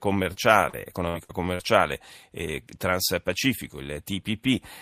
commerciale, economico-commerciale transpacifico, il TPP, TTIP.